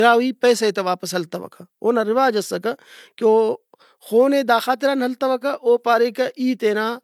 براہوئی پیسہ ئے تہ واپس التوکہ اونا رواج اسکہ کہ او خونے دا خاطران ہلتوکہ او پاریکہ ای تینا